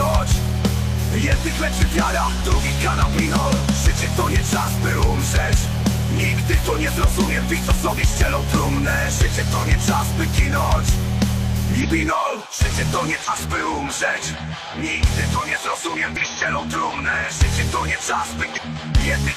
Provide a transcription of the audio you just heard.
Jednych leczy wiara, drugich kanabinol Życie to nie czas by umrzeć Nigdy to nie zrozumiem tych, co sobie ścielą trumnę Życie to nie czas, by ginąć kanapinol Życie to nie czas, by umrzeć Nigdy to nie zrozumiem ścielą trumnę Życie to nie czas, by Jednych